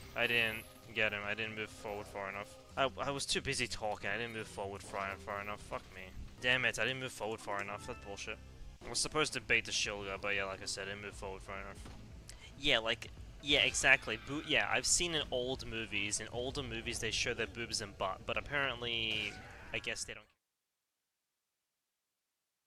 I didn't get him. I didn't move forward far enough. I, I was too busy talking. I didn't move forward far, far enough. Fuck me. Damn it, I didn't move forward far enough. That's bullshit. I was supposed to bait the shield guy, but yeah, like I said, I didn't move forward far enough. Yeah, like, yeah, exactly. Bo yeah, I've seen in old movies, in older movies they show their boobs and butt, but apparently, I guess they don't care about that, right? I guess there is a